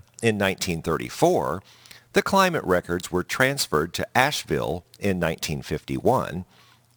in 1934, the climate records were transferred to Asheville in 1951,